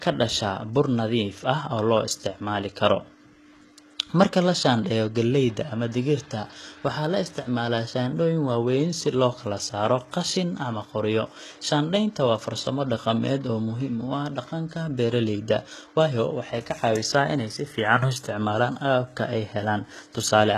ka dhasha bur nadiif ah oo la isticmaali karo. Marka la shaandheeyo galleyda ama digirta, waxaa la isticmaalaa shaandhooyin waaweyn si loo kala saaro qashin ama qoryo. Shaandhaynta waa farsamo dhaqameed oo muhiim u ah dhaqanka beeraleyda, waayo waxay ka caawisaa inay si fiican u isticmaalaan agabka ay helaan. Tusaale